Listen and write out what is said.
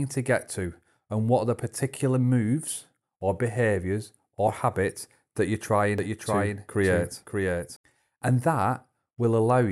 to get to and what are the particular moves or behaviors or habits that you're trying to create. And that will allow